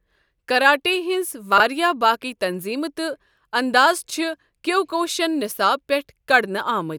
Karate ہنٛز واریاہ باقی تنظیمہٕ تہٕ انداز چھِ کیوکوشین نِصاب پٮ۪ٹھ کڑنہٕ أمٕت۔